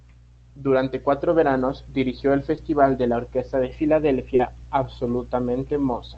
Durante cuatro veranos, dirigió el Festival de la Orquesta de Filadelfia "Absolutamente Mozart".